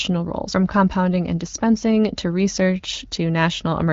traditional roles, from compounding and dispensing to research to national